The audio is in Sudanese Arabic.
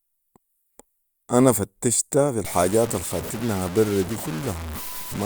انا فتشت في الحاجات الخاتنها بره دي كلها ما